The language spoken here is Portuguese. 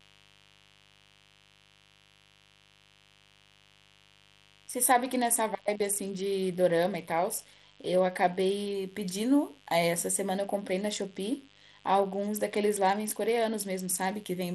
Você sabe que nessa vibe assim de dorama e tal, eu acabei pedindo, eh, essa semana eu comprei na Shopee alguns daqueles lamens coreanos mesmo, sabe? Que vem